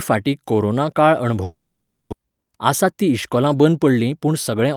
फाटीं कोरोना काळ अणभवल्लो. आसात तीं इश्कोलां बंद पडलीं पूण सगळें